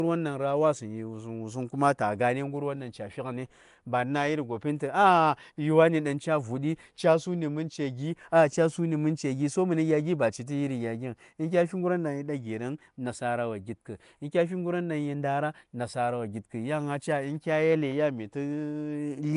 yi-gha ra: wasən ta gane ngərwon ɗaŋ ca: fi-gən, ba-nə na̱ gwopy ɗaŋ mya fi, gya gwom ca:yi wul tu “ah-mya sun h tə gin – mya sun nə tə gin” məni gya gi ci ta ngərshi gya gin vəŋ in kya fir ngərwon ɗaŋ yi da giiri vəŋ. Kya fi ngərwon ɗaŋ ji da giiriŋ, nasàra wo zhitkə, kya fi ngərwon ɗaŋ yi da ndara nasara wo zhitkə. Gin ŋa ca: ŋ kya yel yan məi tə